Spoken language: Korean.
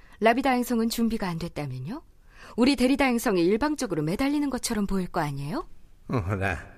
라비다 행성은 준비가 안 됐다면요? 우리 데리다 행성에 일방적으로 매달리는 것처럼 보일 거 아니에요? 어나